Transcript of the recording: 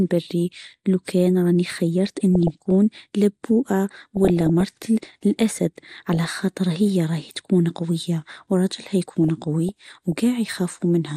بري لو كان راني خيرت إني أكون لبؤه ولا مرة الاسد على خاطر هي تكون قويه ورجلها يكون قوي والكل يخافوا منهم